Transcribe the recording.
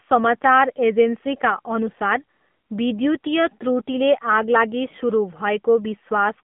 समाचार एजेन्सीका अनुसार विद्युतीय त्रुटिले आगलागि सुरु भएको विश्वास